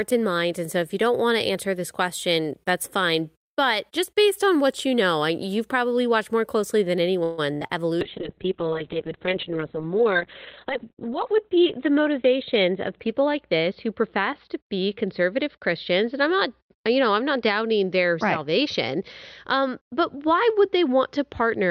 and minds. And so, if you don't want to answer this question, that's fine. But just based on what you know, you've probably watched more closely than anyone the evolution of people like David French and Russell Moore. Like, what would be the motivations of people like this who profess to be conservative Christians? And I'm not, you know, I'm not doubting their right. salvation. Um, but why would they want to partner